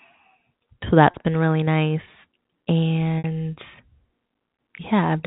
So that's been really nice. And yeah, I've